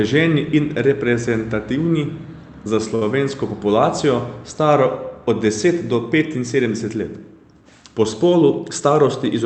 uteženi in reprezentativni za slovensko populacijo, staro od deset do petinsedemdeset let po spolu, starosti,